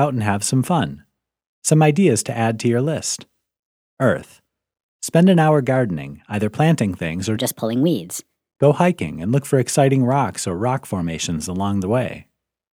out and have some fun. Some ideas to add to your list Earth. Spend an hour gardening, either planting things or just pulling weeds. Go hiking and look for exciting rocks or rock formations along the way.